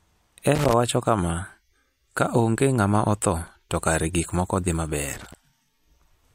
Eva wacho kama: "Ka onge ng'ama otho, to kare gik moko dhi maber.